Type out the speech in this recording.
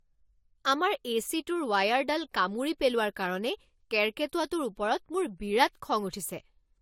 আমাৰ A C টোৰ ৱায়াৰডাল কামুৰি পেলোৱাৰ কাৰণে কেৰ্কেটুৱাটোৰ ওপৰত মোৰ বিৰাট খং উঠিছে।